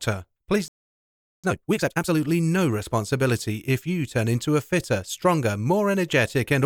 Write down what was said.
doctor. Please note, we accept absolutely no responsibility if you turn into a fitter, stronger, more energetic, and